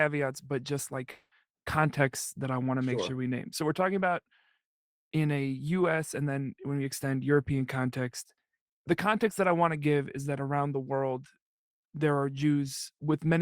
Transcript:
caveats, but just like contexts that I want to make sure. sure we name. So we're talking about in a US and then when we extend European context. The context that I want to give is that around the world, there are Jews with many